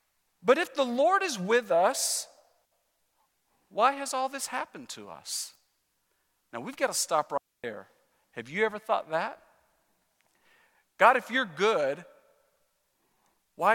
But if the Lord is with us, why has all this happened to us? Now we've got to stop right there. Have you ever thought that? God, if you're good, why